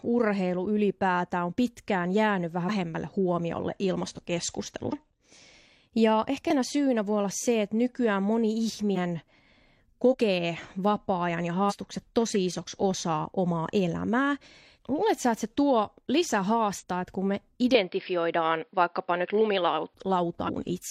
urheilu ylipäätään on pitkään jäänyt vähän vähemmälle huomiolle ilmastokeskustelussa – ja ehkä yhtenä syynä voi olla se, että nykyään moni ihminen kokee vapaa-ajan ja harrastukset tosi isoksi osaa omaa elämää. Luuletko sä, että se tuo lisähaastetta, että kun me identifioidaan vaikkapa nyt lumilautailuun